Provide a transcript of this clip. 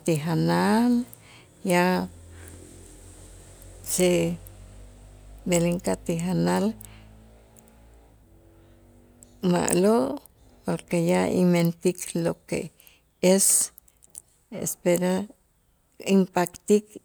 ti janal ya se b'el inka'aj ti janal ma'lo', porque inmentik lo que es esperar inpak'tik